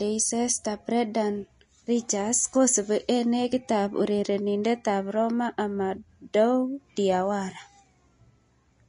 Leicester Brendan Ridgers kosubi eng negitet urerenindet ab Roma Amadou Diawara.